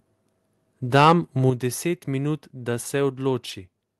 Dam mu deset minut, da se odloči.